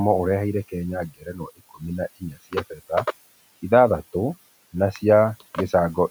ũreheire kenya ngerenwa ikũmi na inya cia fedha ithathatũ na cia gĩcango